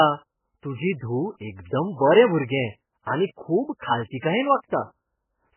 तुजी धूव एकदम बरें भुरगें आनी खूब खालतीकायेन वागता.